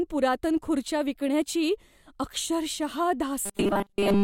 पुरातन खुर्च्या विकण्याची अक्षरशः धास्ती वाटतेय